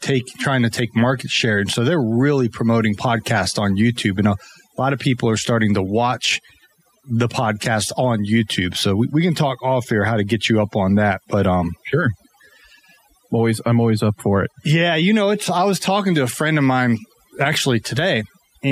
take trying to take market share, and so they're really promoting podcasts on YouTube, and a lot of people are starting to watch the podcast on YouTube. So we, we can talk off here how to get you up on that, but um, sure. I'm always, I'm always up for it. Yeah, you know, it's. I was talking to a friend of mine actually today,